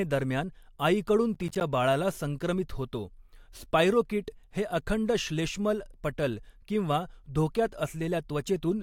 आईकडून तिच्या बाळाला संक्रमित होतो, स्पाइरोकीट हे अखंड श्लेष्मल पटल किंवा धोक्यात असलेल्या त्वचेतून